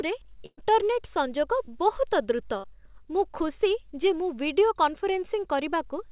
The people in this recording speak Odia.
ଇଣ୍ଟର୍‌ନେଟ୍ ସଂଯୋଗ ବହୁତ ଦ୍ରୁତ। ମୁଁ ଖୁସି ଯେ ମୁଁ ଭିଡିଓ କନଫରେନ୍ସିଂ କରିବାକୁ